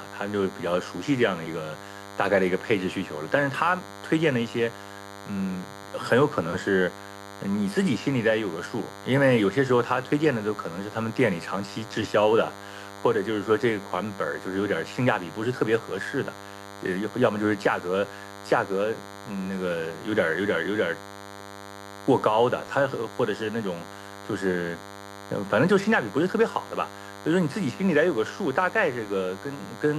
他们就比较熟悉这样的一个大概的一个配置需求了。但是他推荐的一些，嗯，很有可能是呃你自己心里得有个数，因为有些时候他推荐的都可能是他们店里长期滞销的，或者就是说这款本儿就是有点性价比不是特别合适的，呃，要要么就是价格价格嗯那个有点有点有点过高的，它和或者是那种就是。嗯，反正就性价比不是特别好的吧，所以说你自己心里得有个数，大概这个跟跟